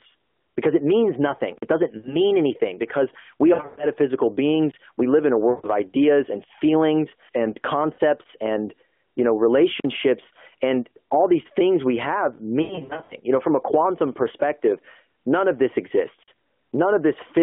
because it means nothing. It doesn't mean anything because we are metaphysical beings. We live in a world ideas and feelings and concepts and you know relationships and all these things we have mean nothing. You know, from a quantum perspective, none of this exists. None of this